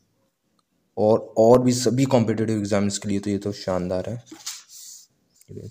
और और भी सभी कॉम्पिटिटिव एग्ज़ाम्स के लिए तो ये तो शानदार है